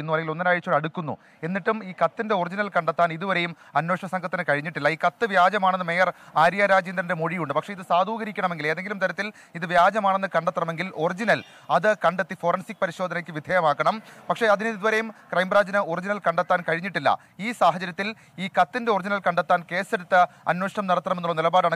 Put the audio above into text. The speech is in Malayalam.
അല്ലെങ്കിൽ ഒന്നരയാഴ്ചയോട് അടുക്കുന്നു എന്നിട്ടും ഈ കത്തിൻ്റെ ഒറിജിനൽ കണ്ടെത്താൻ ഇതുവരെയും അന്വേഷണ സംഘത്തിന് കഴിഞ്ഞിട്ടില്ല ഈ കത്ത് വ്യാജമാണെന്ന് മേയർ ആര്യ രാജേന്ദ്രൻ്റെ മൊഴിയുണ്ട് പക്ഷേ ഇത് സാധൂകരിക്കണമെങ്കിൽ ഏതെങ്കിലും തരത്തിൽ ഇത് വ്യാജമാണെന്ന് കണ്ടെത്തണമെങ്കിൽ ഒറിജിനൽ അത് കണ്ടെത്തി ഫോറൻസിക് പരിശോധനയ്ക്ക് വിധേയമാക്കണം പക്ഷേ അതിന് ഇതുവരെയും ക്രൈംബ്രാഞ്ചിന് ഒറിജിനൽ കണ്ടെത്താൻ കഴിഞ്ഞിട്ടില്ല ഈ സാഹചര്യത്തിൽ ഈ കത്തിന്റെ ഒറിജിനൽ കണ്ടെത്താൻ കേസെടുത്ത് അന്വേഷണം നടത്തണമെന്നുള്ള നിലപാടാണ്